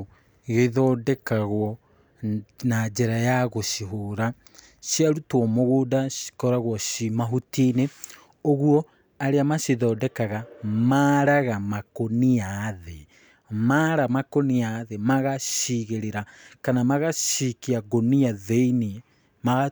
gĩthondekagwo na njĩra ya kũhũra ciarutwo mũgũnda cikoragwo ciĩ mahuti-inĩ. Ũguo arĩa macithondekaga maaraga makũnia thĩ magaciigĩrĩra kana magacikia ngũnia thĩinĩ